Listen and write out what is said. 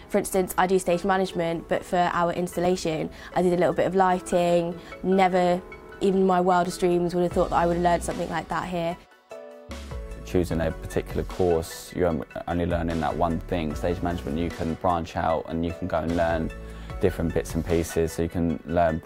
For instance, I do stage management, but for our installation, I did a little bit of lighting. Never, even my wildest dreams, would have thought that I would have learned something like that here choosing a particular course, you're only learning that one thing. Stage management, you can branch out and you can go and learn different bits and pieces. So you can learn